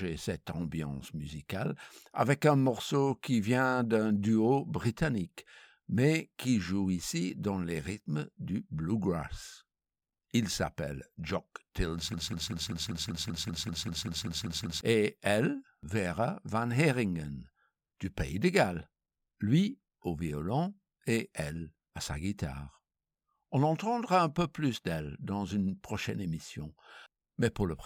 cette ambiance musicale avec un morceau qui vient d'un duo britannique, mais qui joue ici dans les rythmes du bluegrass. Il s'appelle Jock Tilsley, et elle, Vera Van Heringen, du pays de Galles, lui au violon et elle à sa guitare. On entendra un peu plus d'elle dans une prochaine émission, mais pour le